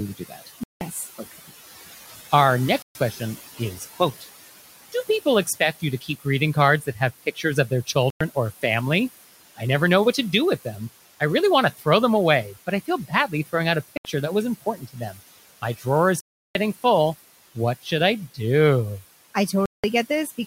would do that. Yes. Okay. Our next question is quote, do people expect you to keep greeting cards that have pictures of their children or family? I never know what to do with them. I really want to throw them away, but I feel badly throwing out a picture that was important to them. My drawer is getting full. What should I do? I totally get this because